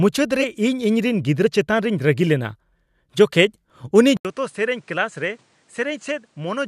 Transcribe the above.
ᱢᱩᱪᱟᱹᱫ ᱨᱮ ᱤᱧ ᱤᱧᱨᱮᱱ ᱜᱤᱫᱽᱨᱟᱹ ᱪᱮᱛᱟᱱ ᱨᱤᱧ ᱨᱟᱹᱜᱤ ᱞᱮᱱᱟ, ᱡᱚᱠᱷᱮᱡ ᱩᱱᱤ ᱡᱚᱛᱚ ᱥᱮᱨᱮᱧ ᱠᱞᱟᱥ ᱨᱮ ᱥᱮᱨᱮᱧ ᱥᱮᱫ ᱢᱚᱱᱚᱡᱳᱜ